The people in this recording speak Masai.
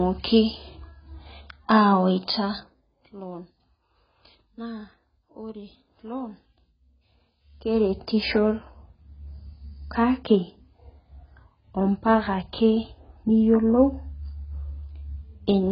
awaita loan. Naa ore loan naake eretisho ompaka ake niyiolou